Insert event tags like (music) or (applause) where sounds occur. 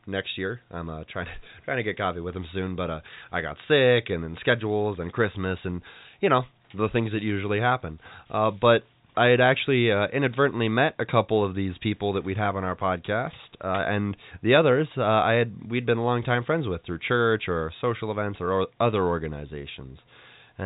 next year. I'm uh, (laughs) trying to trying to get coffee with him soon, but uh, I got sick, and then schedules, and Christmas, and you know the things that usually happen. Uh, but I had actually uh, inadvertently met a couple of these people that we'd have on our podcast, uh, and the others uh, I had we'd been longtime friends with through church or social events or, or other organizations.